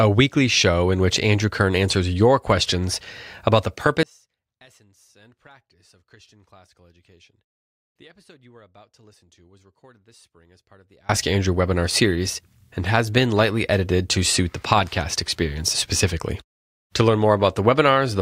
a weekly show in which Andrew Kern answers your questions about the purpose, Ask Andrew webinar series and has been lightly edited to suit the podcast experience specifically. To learn more about the webinars, the